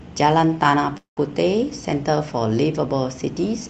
Jalan Tanah Puteh Centre for Liveable Cities